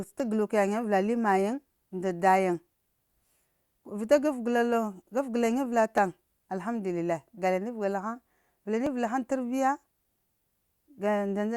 ta galuk yayiŋ avəla li mayiŋ nda dayiŋ vita gaf gəla lo gaf gəla yiŋ avela taŋ. Alhamdulillahi gal lif gala haŋ, vəla ni vəla haŋ tarbiya gayiŋ ndza-ndza